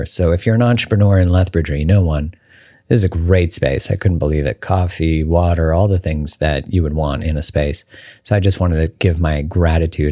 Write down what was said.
So if you're an entrepreneur in Lethbridge or you know one, this is a great space. I couldn't believe it. Coffee, water, all the things that you would want in a space. So I just wanted to give my gratitude